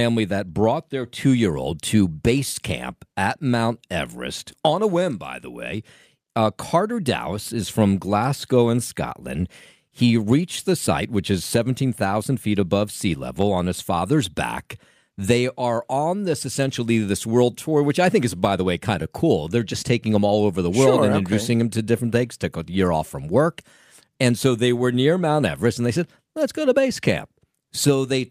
family that brought their two year old to base camp at Mount Everest on a whim, by the way, uh, Carter Dowse is from Glasgow in Scotland. He reached the site, which is 17,000 feet above sea level, on his father's back. They are on this essentially this world tour, which I think is, by the way, kind of cool. They're just taking him all over the world sure, and okay. introducing him to different things. Took a year off from work. And so they were near Mount Everest and they said, let's go to base camp. So they